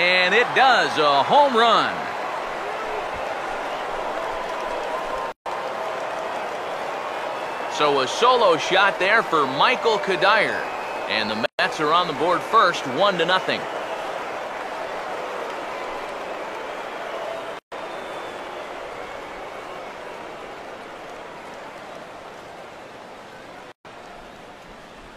and it does. A home run. So a solo shot there for Michael Cuddyer. And the Mets are on the board first, one to nothing.